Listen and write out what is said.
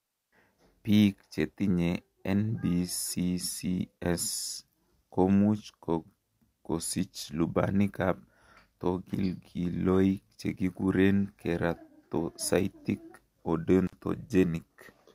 Biik chetinye NBCCS komuch kosich lubanikab tokilkiloik chekikuren keratocystic odontogenic.